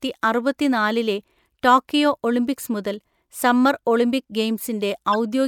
അറുപത്തി നാലിലെ Tokyo Olympics മുതൽ, സമ്മർ ഒളിമ്പിക് ഗെയിംസിന്റെ ഔദ്യോഗിക